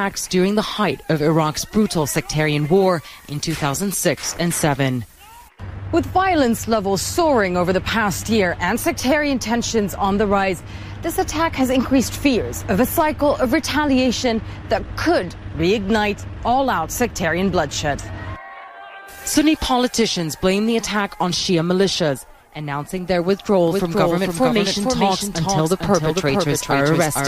during the height of Iraq's brutal sectarian war in 2006 and 7. With violence levels soaring over the past year and sectarian tensions on the rise, this attack has increased fears of a cycle of retaliation that could reignite all out sectarian bloodshed. Sunni politicians blame the attack on Shia militias, announcing their withdrawal from government formation talks until the perpetrators are arrested.